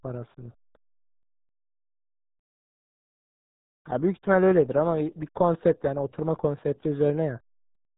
var aslında. Ya büyük ihtimal öyledir ama bir, bir konsept yani oturma konsepti üzerine ya.